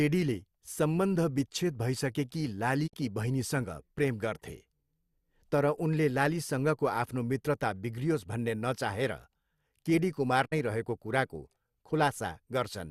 केडीले सम्बन्धविच्छेद भइसकेकी लालीकी बहिनीसँग प्रेम गर्थे, तर उनले लालीसँगको आफ्नो मित्रता बिग्रियोस् भन्ने नचाहेर, केडी कुमार नै रहेको कुराको खुलासा गर्छन्।